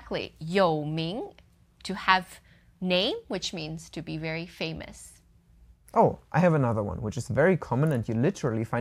Ming, to have name, which means to be very famous. Oh, I have another one, which is very common and you literally find